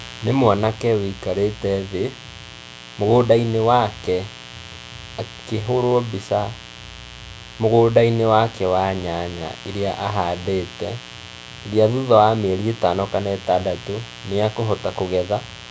Nĩ mwanake, wĩikarĩte thĩ, mũgũnda-inĩ wake, akĩhũrũo mbica, mũgũnda-inĩ wake wa nyanya iria ahandĩte, iria thutha wa mĩeri ĩtano kana ĩtandatũ, nĩekũhota kũgetha,